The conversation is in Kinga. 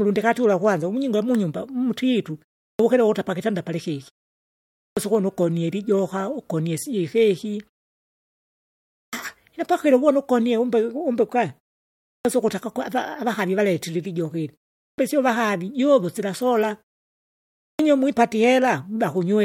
ulingatula kwanza uvunyinge munyumba mutitu, nauvikere wukuta pakitanda palikiki, wosa ukuno ukunie ilijoka, ukonie sijui ikeki, lino pakilo uvoni ukonie umbe umbe ukai, wesa ukuti akakwa ava avakali valete lilijoka ilyo. Kumbe sio vahavi juve sila sola, vinyi mwipatie ihera mwiba kunywera,